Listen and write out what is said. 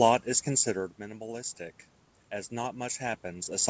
plot is considered minimalistic, as not much happens aside